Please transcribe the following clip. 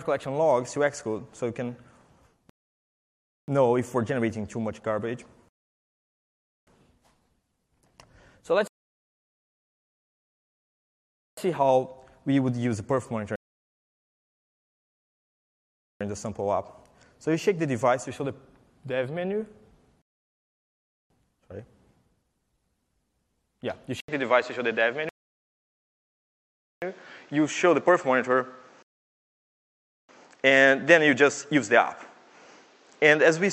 collection logs to Xcode so you can know if we're generating too much garbage. So let's see how we would use the perf monitor in the sample app. So you shake the device, you show the dev menu, yeah, you shake the device you show the dev menu, you show the perf monitor, and then you just use the app. And as we